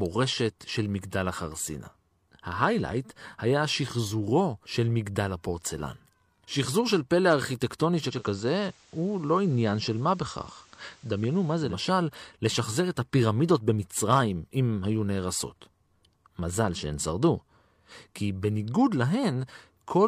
המורשת של מגדל החרסינה. ההיילייט היה שחזורו של מגדל הפורצלן. שחזור של פלא ארכיטקטוני שכזה הוא לא עניין של מה בכך. דמיינו מה זה למשל לשחזר את הפירמידות במצרים אם היו נהרסות. מזל שהן שרדו. כי בניגוד להן, כל